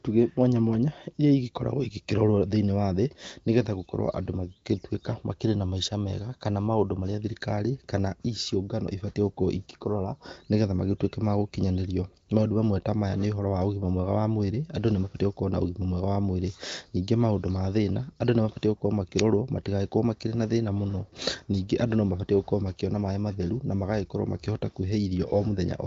itugĩ mwanya mwanya iria igĩkoragwo igĩkĩrorwo thĩ-inĩ wa thĩ nĩgetha gũkorwo andũ magĩgĩtuĩka makĩrĩ na maica mega, kana maũndũ marĩa thirikari kana ciũngano ibatiĩ gũkorwo ikĩrora, nĩgetha magĩtuĩke ma gũkinyanĩrio, maũndũ mamwe ta maya nĩ ũhoro wa ũgima mwega wa mwĩrĩ, andũ nĩmabatiĩ gũkorwo na ũgima mwega wa mwĩrĩ, ningĩ maũndũ ma thĩna andũ nĩmabataire gũkorwo makĩrorwo matigagĩkorwo makĩrĩ na thĩna mũno, ningĩ andũ nĩmabataire gũkorwo makĩona maĩ matheru, na magagĩkorwo makĩhota kwĩhe irio o mũthenya o